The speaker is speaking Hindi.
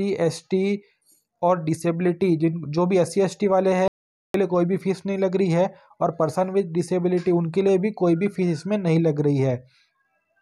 सी और डिसेबिलिटी जिन जो भी एस सी वाले हैं लिए कोई भी फीस नहीं लग रही है और पर्सन विद डिसेबिलिटी उनके लिए भी कोई भी फीस इसमें नहीं लग रही है